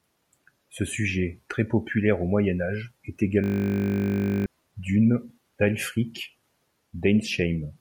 Ce sujet, très populaire au Moyen Âge, est également d'une d'Ælfric d'Eynsham.